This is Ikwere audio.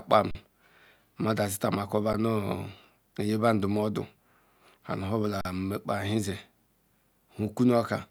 agakpam madazimokoboa nyira ndumodu nhabula nmkpaehe nu okwu noo ooka